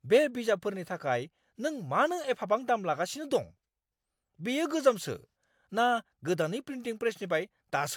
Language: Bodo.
बे बिजाबफोरनि थाखाय नों मानो एफाबां दाम लागासिनो दं? बेयो गोजामसो ना गोदानै प्रिन्टिं प्रेसनिफ्राय दासो